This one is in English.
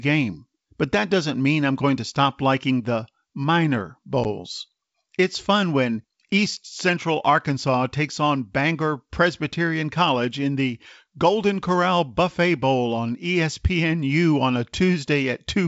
game. But that doesn't mean I'm going to stop liking the minor bowls. It's fun when East Central Arkansas takes on Bangor Presbyterian College in the Golden Corral Buffet Bowl on ESPNU on a Tuesday at 2